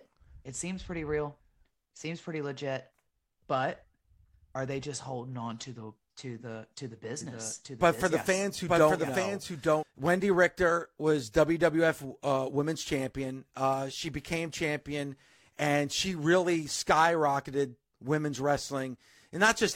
It seems pretty real. Seems pretty legit but are they just holding on to the to the to the business? But for the yes. fans who don't know, Wendi Richter was WWF uh, Women's Champion. Uh, she became champion, and she really skyrocketed women's wrestling, and not just